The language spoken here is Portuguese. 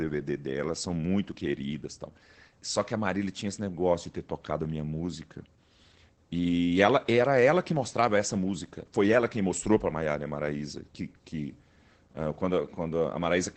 DVD delas, são muito queridas tal. Só que a Marília tinha esse negócio de ter tocado a minha música. E ela era ela que mostrava essa música. Foi ela quem mostrou para a Mayara e a Maraísa. Que, que, uh, quando, quando a Maraísa